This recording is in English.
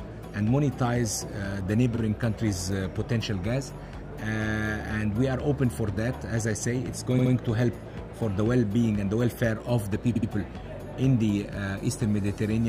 and monetize the neighboring countries' potential gas. and we are open for that. As I say, it's going to help for the well-being and the welfare of the people in the uh, eastern Mediterranean